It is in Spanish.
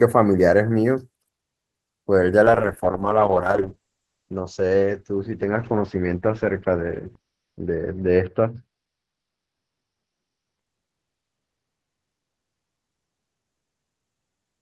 familiares míos fue el de la reforma laboral. No sé tú si tengas conocimiento acerca de, de, de estas.